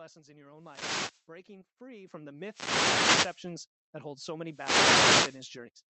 lessons in your own life, breaking free from the myths and misconceptions that hold so many back in their fitness journeys.